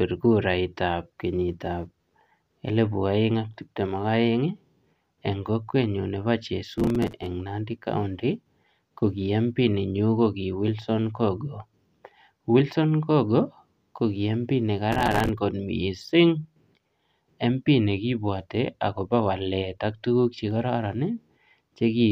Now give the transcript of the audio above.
kurait ap kenyit ap elepu aeng ak tiptem ak aeng, eng kokwet nyu nebo Chesumei eng Nandi county, ko kiy MP nenyu ko kiy Wilson Kogo. Wilson Kogo ko kiy MP ne kararan kot missing. MP nekibwte akobo walet ak tuguk che kararan, che kiip